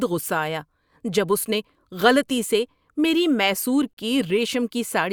غصہ آیا جب اس نے غلطی سے میری میسور کی ریشم کی ساڑی